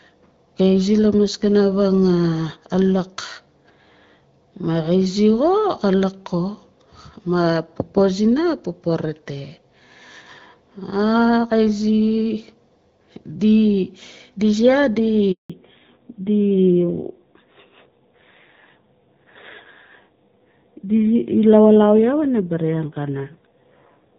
izi lamaas avaang laak ma ka izi xo ka luk xo ma popo ziina apopo retei. Ma ka izi di izi ya di (ter) di izi lawalau ya wana bere ang ka naan.